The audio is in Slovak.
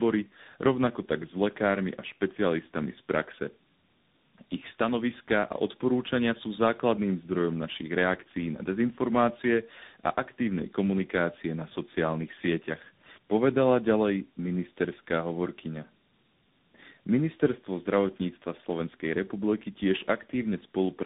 odbory, rovnako tak s lekármi a špecialistami z praxe. Ich stanoviska a odporúčania sú základným zdrojom našich reakcií na dezinformácie a aktívnej komunikácie na sociálnych sieťach, povedala ďalej ministerská hovorkyňa. Ministerstvo zdravotníctva Slovenskej republiky tiež aktívne spolupracuje